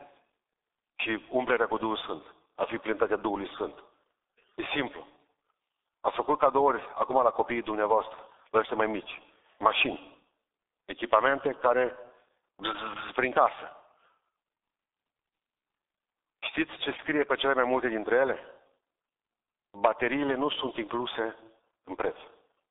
și umplerea cu Duhul Sfânt? A fi plintatea Duhului Sfânt. E simplu. Ați făcut cadouri acum la copiii dumneavoastră, la ăștia mai mici, mașini, echipamente care bzzz, prin casă. Știți ce scrie pe cele mai multe dintre ele? Bateriile nu sunt incluse în preț,